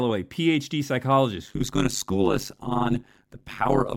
Alloway, PhD psychologist, who's going to school us on the power of